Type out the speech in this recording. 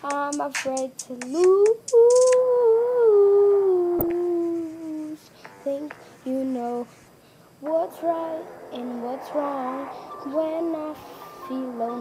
I'm afraid to lose. Think you know what's right and what's wrong when I feel lonely